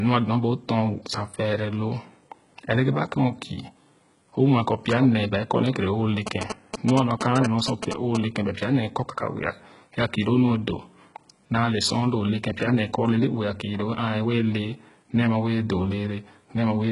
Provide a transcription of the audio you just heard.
mu ale nyo bee o tɔn sa fɛrɛloo ɛgereba ken o kü o muɛ kɔ pya nee ba kɔ le kere o ken nu a nua kaama nee o le ke but pya nee e korkaka ue e kü loo nu o doo na le sor la leken pya nee kɔ lele ue a kü lo ayh wɛɛ lee nee ama wɛɛ doo leele nee ama